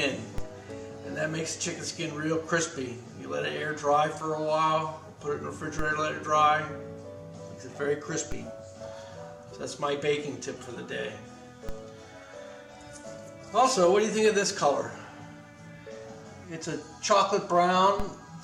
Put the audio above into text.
that makes the chicken skin real crispy. You let it air dry for a while, put it in the refrigerator, let it dry. Makes it very crispy. So that's my baking tip for the day. Also, what do you think of this color? It's a chocolate brown